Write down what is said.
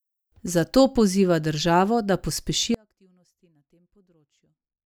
Zato poziva državo, da pospeši